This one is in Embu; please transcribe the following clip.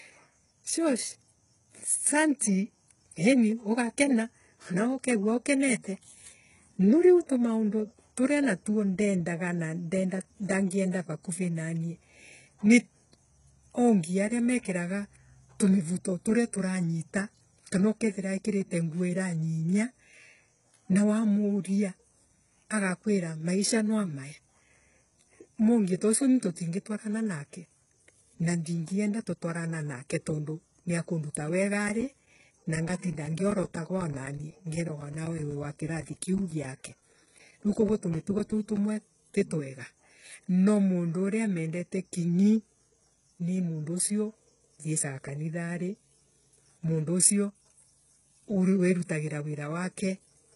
shosh asanti iini ugakena anawe ukegua ukenete. No riu tumaundu turia natuo ndedaga na ndangienda vakuru nanie ni ongia aria mekiraga tumivuto turia turanyita kana ukethira ekirite nguo iranyinya na wamuria agakwira maisha no maya. Mongia ta ucio nitutingituarana nake na ndingienda tutwarana nake tondu niakunduta wegari nongatinda ngiorotagwa ananie ngiragwa anawe wi wa kirathi kiu giake. Riu koguo tumitugo tuo tumwe ti twega. No mundu uria mendete kinyi nii mundu ucio uthiecaga kanithari. mundu ucio wirutagira wira wake